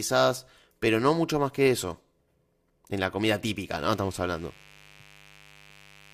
quizás, pero no mucho más que eso. En la comida típica, ¿no? Estamos hablando.